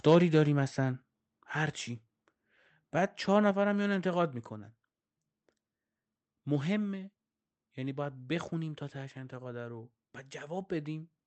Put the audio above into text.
داریم مثلا هرچی بعد چهار نفرم میان انتقاد میکنن مهمه یعنی باید بخونیم تا تهش انتقاد رو بعد جواب بدیم